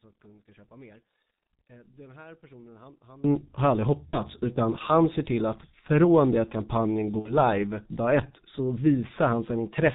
att kunden ska köpa mer. Eh, den här personen, han, han, har aldrig hoppats utan han ser till att från det att kampanjen går live dag ett så visar han sen intresse